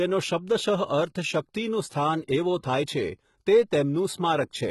જેનો શબ્દશઃ અર્થ શક્તિનું સ્થાન એવો થાય છે, તે તેમનું સ્મારક છે.